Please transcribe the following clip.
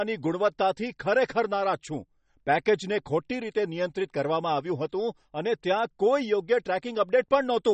ગુણવત્તાથી ખરેખર નારાજ છું. પેકેજને ખોટી રીતે નિયંત્રિત કરવામાં આવ્યું હતું, અને ત્યાં કોઈ યોગ્ય ટ્રેકિંગ અપડેટ પણ નહોતું!